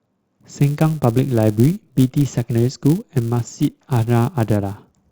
Sengkang Public Library Beatty Secondary School and Masjid An Nahdhah